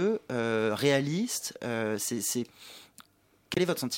réaliste c'est, Quel est votre sentiment